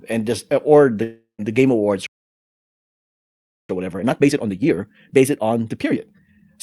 and just uh, or the the game awards or whatever, and not base it on the year, base it on the period.